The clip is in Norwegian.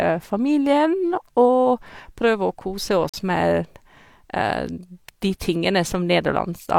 familien, og prøve å kose oss med de tingene som Nederland s